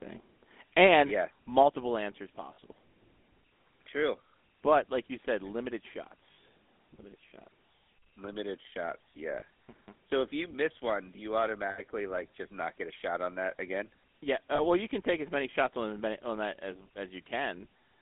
thing, and yeah. multiple answers possible. True. But like you said, limited shots limited shots. Limited shots, yeah. Mm-hmm. so if you miss one, do you automatically like just not get a shot on that again? Yeah. Uh, well, you can take as many shots on as many on that as as you can.